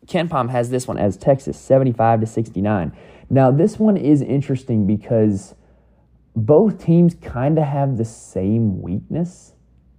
KenPom has this one as Texas 75 to 69. Now, this one is interesting because both teams kind of have the same weakness,